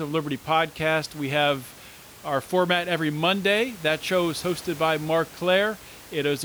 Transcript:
of Liberty podcast. We have our format every Monday. That show is hosted by Marc Clair. It is